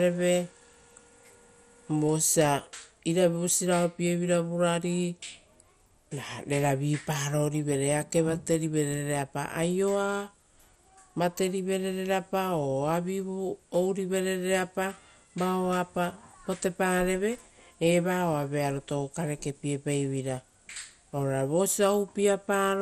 vosia iravu siraopievira vurari, ra reravi parorivere rerapa o oavivu ouri vere oa vearo tou karekepiepaiveira, ora vosia upiaro